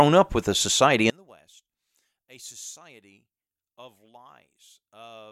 up with a society in the West, a society of lies, of